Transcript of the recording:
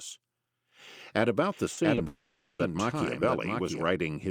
At about the same that Machiavelli was writing his